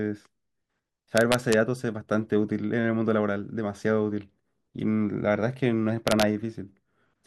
Saber base de datos es bastante útil en el mundo laboral, demasiado útil. Y n- la verdad es que no es para nada difícil.